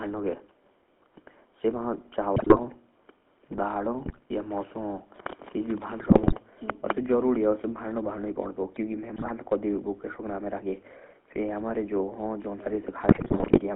जास दल हौं।